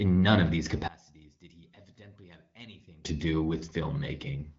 In none of these capacities did he evidently have anything to do with film-making.